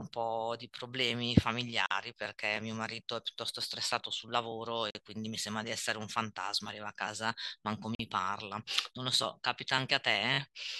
un po' di problemi familiari perché mio marito è piuttosto stressato sul lavoro e quindi mi sembra di essere un fantasma, arriva a casa, manco mi parla. Non lo so, capita anche a te?